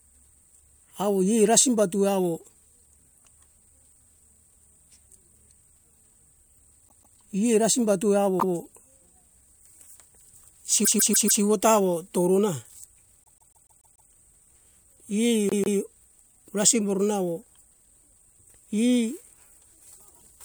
awo e rasimbatu awo e rasimbatu awo siwo ta awo toruna e brasim oruna wo e